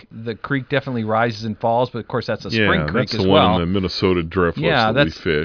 The creek definitely rises and falls, but of course that's a yeah, spring creek that's as the well. one in the Minnesota Drift yeah, that we fish.